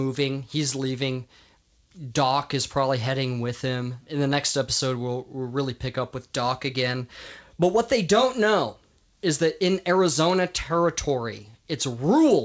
moving, he's leaving Doc is probably heading with him. In the next episode, we'll, we'll really pick up with Doc again. But what they don't know is that in Arizona territory, it's ruled